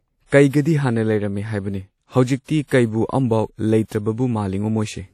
ꯀꯩꯒꯗꯤ ꯍꯥꯟꯅ ꯂꯩꯔꯝꯃꯦ ꯍꯥꯏꯕꯅꯦ ꯍꯧꯖꯤꯛꯇꯤ ꯀꯩꯕꯨ ꯑꯃꯕꯧ ꯂꯩꯇ꯭ꯔꯕꯕꯨ ꯃꯥꯂꯤꯉꯣ ꯃꯣꯏꯁꯦ꯫